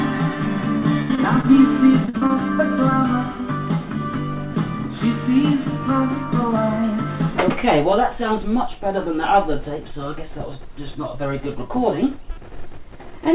he sees past the glamour. She sees past the lights. Okay, well that sounds much better than the other tape, so I guess that was just not a very good recording.